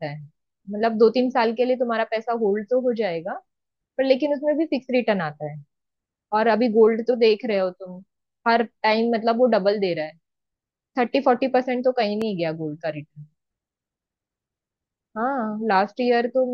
है मतलब दो तीन साल के लिए तुम्हारा पैसा होल्ड तो हो जाएगा पर लेकिन उसमें भी फिक्स रिटर्न आता है और अभी गोल्ड तो देख रहे हो तुम हर टाइम मतलब वो डबल दे रहा है थर्टी फोर्टी परसेंट तो कहीं नहीं गया गोल्ड का रिटर्न हाँ लास्ट ईयर तो